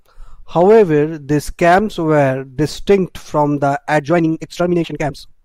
However, these camps were "distinct from the adjoining extermination camps".